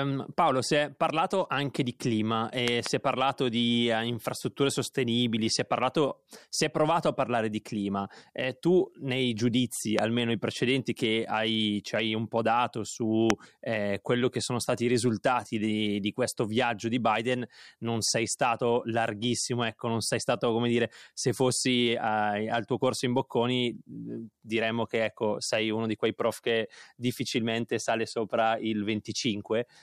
ehm, Paolo, si è parlato anche di clima, e si è parlato di eh, infrastrutture sostenibili, si è, parlato, si è, provato a parlare di clima. Eh, tu nei giudizi, almeno i precedenti che hai, ci hai un po' dato su eh, quello che sono stati i risultati di, di, questo viaggio di Biden, non sei stato larghissimo, ecco, non sei stato come dire, se fossi eh, al tuo corso in Bocconi diremmo che ecco, sei uno di quei prof che difficilmente sale sopra il 25 5,